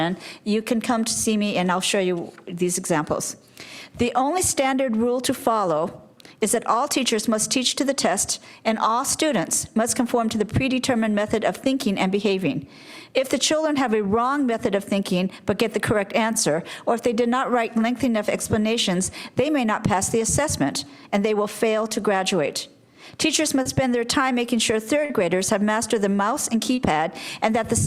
you can come to see me and I'll show you these examples. The only standard rule to follow is that all teachers must teach to the test and all students must conform to the predetermined method of thinking and behaving. If the children have a wrong method of thinking but get the correct answer, or if they did not write lengthy enough explanations, they may not pass the assessment and they will fail to graduate. Teachers must spend their time making sure third graders have mastered the mouse and keypad and that the